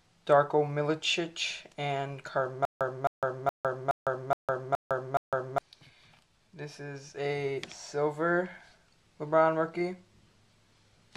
Darko Milicic, and Carmelo This is a silver LeBron rookie.